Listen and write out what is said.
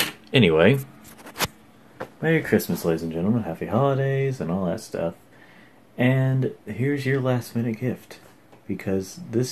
Anyway, Merry Christmas, ladies and gentlemen. Happy holidays and all that stuff. And here's your last minute gift because this